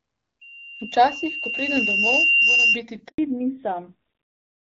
Včasih, ko pridem domov, moram biti tri dni sam.